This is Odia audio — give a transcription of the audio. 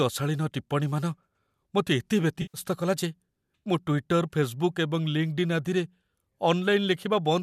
ଅଶାଳୀନ ଟିପ୍ପଣୀମାନ ମୋତେ ଏତେ ବ୍ୟତିବ୍ୟସ୍ତ କଲା ଯେ ମୁଁ ଟ୍ୱିଟର, ଫେସବୁକ୍ ଏବଂ ଲିଙ୍କ୍‌ଡ-ଇନ୍ ଆଦିରେ ଅନଲାଇନ୍‌ ଲେଖିବା ବନ୍ଦ